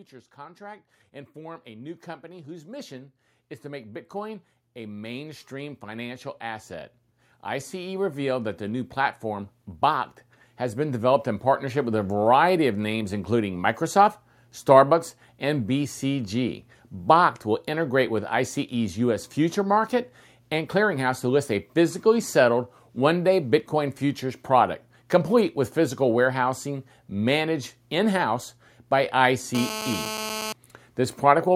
futures contract and form a new company whose mission is to make Bitcoin a mainstream financial asset. ICE revealed that the new platform, Bakkt, has been developed in partnership with a variety of names including Microsoft, Starbucks, and BCG. Bakkt will integrate with ICE's U.S. future market and clearinghouse to list a physically settled one day Bitcoin futures product, complete with physical warehousing managed in house by ICE. This product will